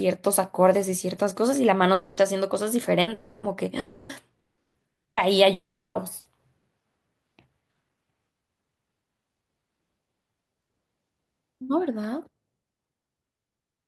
ciertos acordes y ciertas cosas y la mano haciendo cosas diferentes, como que caía yo caos. No, ¿verdad?